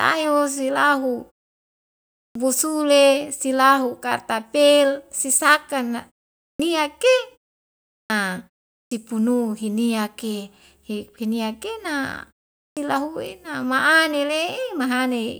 ho silahu bosule silahu katapel sisaka na' hiniak ke na sipunu hiniak ke heup kiniak kena silahuena ma'ane le'i mahane